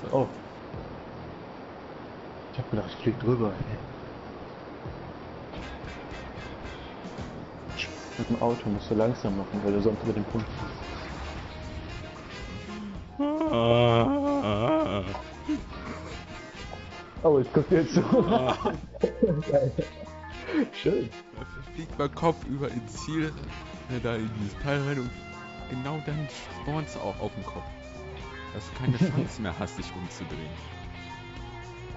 Oh. Ich hab gedacht, ich flieg drüber. Ey. Mit dem Auto musst du langsam machen, weil du sonst über den Punkt fliegst. Ah. Oh, ich guck jetzt so. Ah. Schön. Da fliegt mein Kopf über ins Ziel, da in dieses Teil rein und genau dann spawnt es auch auf dem Kopf dass du keine Chance mehr hast, dich umzudrehen.